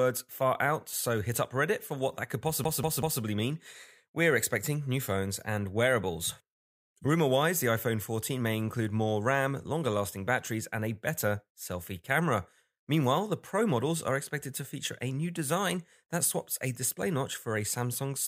words far out, so hit up Reddit for what that could possibly mean. We're expecting new phones and wearables. Rumor wise, the iPhone 14 may include more RAM, longer lasting batteries, and a better selfie camera. Meanwhile, the Pro models are expected to feature a new design that swaps a display notch for a Samsung